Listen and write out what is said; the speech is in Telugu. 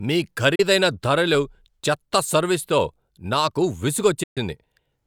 మీ ఖరీదైన ధరలు, చెత్త సర్వీస్తో నాకు విసుగొచ్చేసింది,